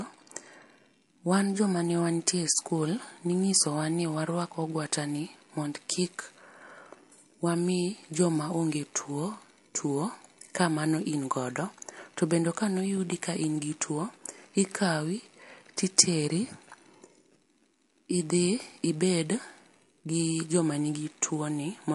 wan jo ma ne wantie e skul , ni ing'iso wa ni warwak ogwata ni mondo kik wami jo ma onge tuo ka mano in go. To be ka ne oyudi ka in gi tuo ikawi to iteri idhi ibed gi jo ma ni gi tuoni